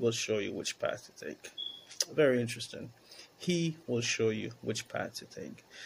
will show you which path to take. Very interesting he will show you which path to take.